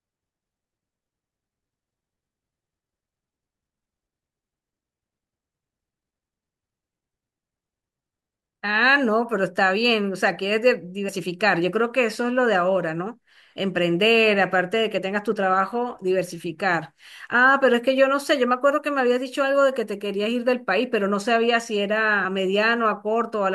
Ah, no, pero está bien, o sea, quieres de- diversificar. Yo creo que eso es lo de ahora, ¿no? Emprender, aparte de que tengas tu trabajo, diversificar. Ah, pero es que yo no sé, yo me acuerdo que me habías dicho algo de que te querías ir del país, pero no sabía si era a mediano, a corto o a